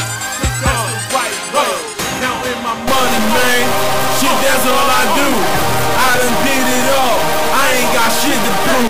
I do. I done did it all. I ain't got shit to prove.